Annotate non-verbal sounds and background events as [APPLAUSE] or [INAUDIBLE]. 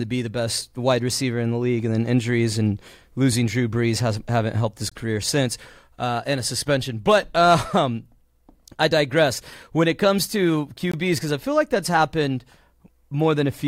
to be the best wide receiver in the league, and then injuries and losing Drew Brees has, haven't helped his career since, uh, and a suspension. But uh, [LAUGHS] um, I digress. When it comes to QBs, because I feel like that's happened more than a few